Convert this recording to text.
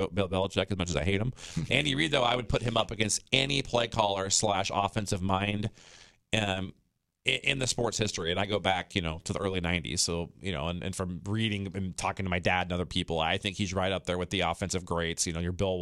goat Bill Belichick. As much as I hate him, Andy Reid though, I would put him up against any play caller slash offensive mind um, in the sports history and i go back you know to the early 90s so you know and, and from reading and talking to my dad and other people i think he's right up there with the offensive greats you know your bill